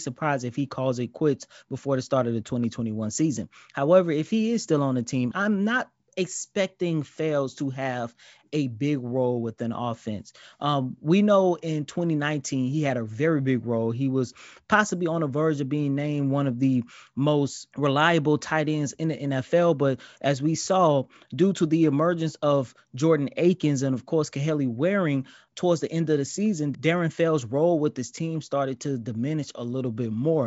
surprised if he calls it quits before the start of the 2021 season. However, if he is still on the team, I'm not expecting Fells to have a big role within offense. Um, we know in 2019 he had a very big role. He was possibly on the verge of being named one of the most reliable tight ends in the NFL, but as we saw, due to the emergence of Jordan Akins and of course Kahale Warring towards the end of the season, Darren Fells' role with this team started to diminish a little bit more.